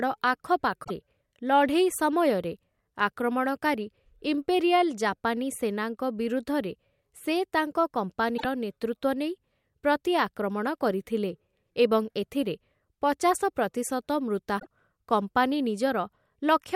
ଆଖପାଖରେ ଲଢ଼େଇ ସମୟରେ, ଆକ୍ରମଣକାରୀ ଇମ୍ପେରିଆଲ୍‌ ଜାପାନୀ ସେନାଙ୍କ ବିରୁଦ୍ଧରେ ସେ ତାଙ୍କ କମ୍ପାନୀର ନେତୃତ୍ୱ ନେଇ ପ୍ରତି ଆକ୍ରମଣ କରିଥିଲେ ଏବଂ ଏଥିରେ ପଚାଶ ପ୍ରତିଶତ ମୃତାହତ କମ୍ପାନୀ ନିଜର ଲକ୍ଷ୍ୟ